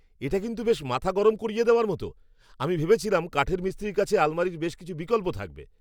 এটা কিন্তু বেশ মাথা গরম করিয়ে দেওয়ার মতো! আমি ভেবেছিলাম কাঠের মিস্ত্রির কাছে আলমারির বেশ কিছু বিকল্প থাকবে!